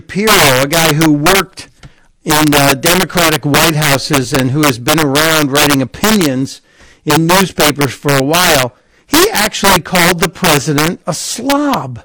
Shapiro, a guy who worked in uh, Democratic White Houses and who has been around writing opinions in newspapers for a while, he actually called the president a slob